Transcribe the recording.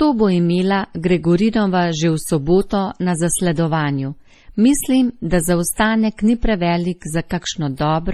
To bo imela Gregorinova že v soboto na zasledovanju: 'Mislim, da zaostanek ni prevelik za kakšno dobro